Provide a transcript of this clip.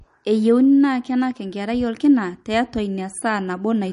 eyieuni naa kenak enkerai orkina tiatua ina saa nabo